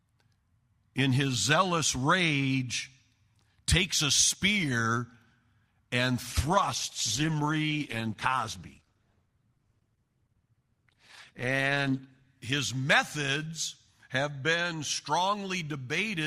in his zealous rage, takes a spear and thrusts Zimri and Cozbi. And his methods have been strongly debated